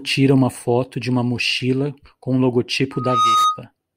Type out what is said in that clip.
tira uma foto de uma mochila com um logotipo da Vespa.